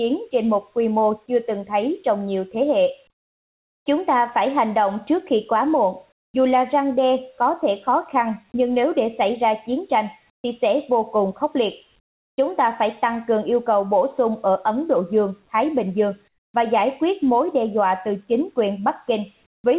chiến trên một quy mô chưa từng thấy trong nhiều thế hệ. Chúng ta phải hành động trước khi quá muộn, dù là răng đe có thể khó khăn nhưng nếu để xảy ra chiến tranh thì sẽ vô cùng khốc liệt. Chúng ta phải tăng cường yêu cầu bổ sung ở Ấn Độ Dương, Thái Bình Dương và giải quyết mối đe dọa từ chính quyền Bắc Kinh với